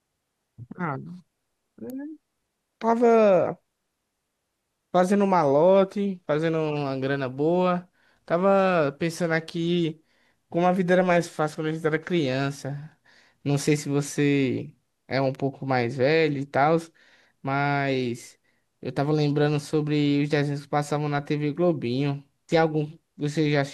Ah, Tava fazendo um malote, fazendo uma grana boa. Tava pensando aqui como a vida era mais fácil quando a gente era criança. Não sei se você é um pouco mais velho e tal, mas eu tava lembrando sobre os desenhos que passavam na TV Globinho. Tem algum. Você já